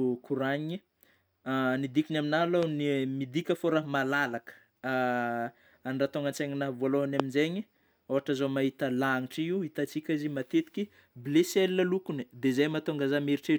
no koragny ny dikany aminahy aloha ny midika fô raha malalaka ny raha tonga an-tsaigninahy voalohany amin'izaigny ôhatra zao mahita lanitra io itantsika izy io matetiky bleu ciel lokony dia izay mahatonga zaho miheritreritra